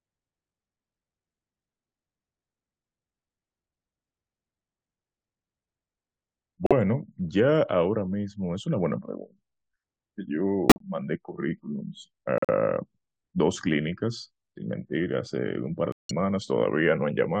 Bueno, ya ahora mismo es una buena pregunta. Yo mandé currículums a dos clínicas, sin mentir, hace un par de semanas, todavía no han llamado